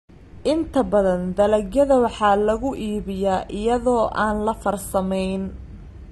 Inta badan dalagyada waxa lagu iibiyaa iyada oo aan la farsamayn.